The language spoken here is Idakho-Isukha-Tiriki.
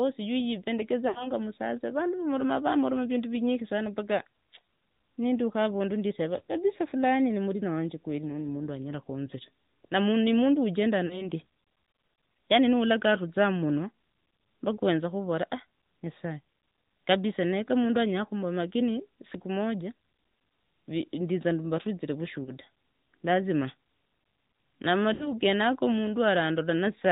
sijui yipendekiza musaza, vande vamoroma vandu vinfishi passa nindukiza arundu nimbola kabisa mundu fulani nimurina wengi eneo nimundu angala kunziraa, ni muundu ujende ndi fani nailu ga aniriza mumanwa paka amza unola nyasaye kabisa na gamundu anyalakhumuona lakini sikuangi ndiza nunurizie vashahuda lazima, na madikhu genayo mundu andandola na